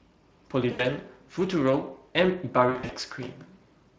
Polident Futuro and Baritex Cream